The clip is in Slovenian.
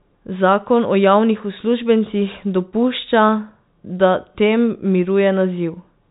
Zakon o javnih uslužbencih dopušča, da tem miruje naziv.